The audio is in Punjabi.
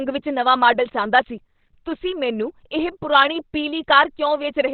ਵਿੱਚ ਨਵਾਂ ਮਾਡਲ ਚਾਹੁੰਦਾ ਸੀ। ਤੁਸੀਂ ਮੈਨੂੰ ਇਹ ਪੁਰਾਣੀ ਪੀਲੀ ਕਾਰ ਕਿਉਂ ਵੇਚ ਰਹੇ